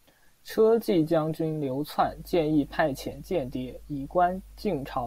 车骑将军刘纂建议派遣间谍，以观晋朝